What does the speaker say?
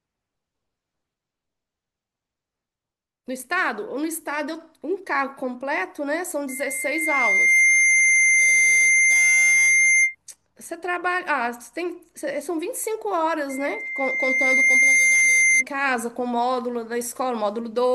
No estado, no estado, eu- um cargo completo, né? São 16 aulas. É, dá, você trabalha, ah, você tem, cê- são 25 horas, né? Com- Contando com planejamento em casa, com módulo da escola, módulo